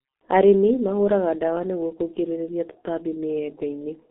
Arĩmi mahũraga ndawa nĩguo kũgirĩrĩria tũtambi mĩembe-inĩ